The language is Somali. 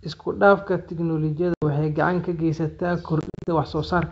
Isku dhafka tignoolajiyada waxay gacan ka geysataa kordhinta wax soo saarka.